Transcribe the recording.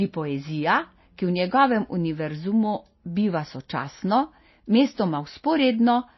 poezija, ki v njegovem univerzumu biva sočasno, mestoma vzporedno,